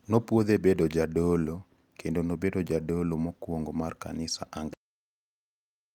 Nopwodhe bedo jadolo kendo nobedo jadolo mokuongo mar kanis Anglican